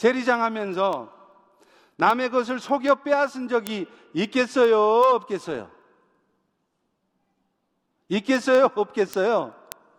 세리장 하면서 남의 것을 속여 빼앗은 적이 있겠어요? 없겠어요? 있겠어요? 없겠어요?